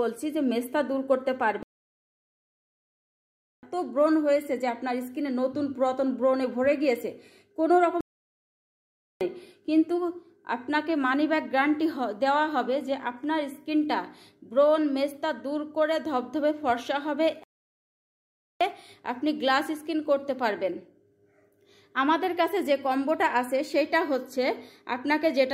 বলছি যে মেস্তা দূর করতে পারবেন এত ব্রণ হয়েছে যে আপনার স্কিনে নতুন পুরাতন ব্রণে ভরে গিয়েছে কোনো রকম কিন্তু আপনাকে মানি ব্যাগ গ্যারান্টি দেওয়া হবে যে আপনার স্কিনটা ব্রোন মেস্তা দূর করে ধবধবে ফর্সা হবে আপনি গ্লাস স্কিন করতে পারবেন আমাদের কাছে যে কম্বোটা আছে সেটা হচ্ছে আপনাকে যেটা